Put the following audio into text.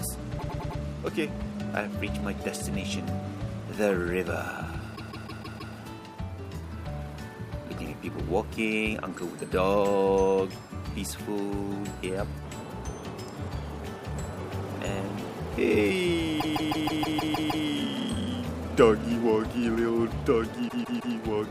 Okay, I've reached my destination. The river. Looking at people walking, uncle with the dog. Peaceful. Yep. Hey, doggy walkie, little doggy walkie,